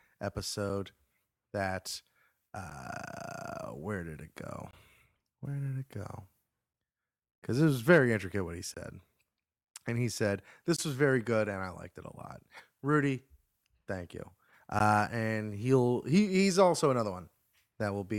episode. That, uh, where did it go? Where did it go? Because it was very intricate what he said. And he said, This was very good and I liked it a lot. Rudy, thank you. Uh, and he'll he, he's also another one that will